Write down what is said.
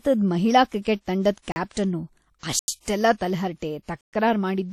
ಮಹಿಳಾ ಕ್ರಿಕೆಟ್ ತಂಡದ್ ಕ್ಯಾಪ್ಟನ್ನು ಅಷೆಲ್ಲ ತಲಹರಟೆ, ತಕರಾರ್‌ ಮಾಡಿದ್ದು